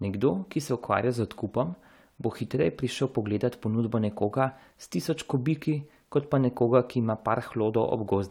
Nekdo, ki se ukvarja z odkupom, bo hitreje prišel pogledat ponudbo nekoga s tisoč kubiki kot pa nekoga, ki ima par hlodov ob gozdni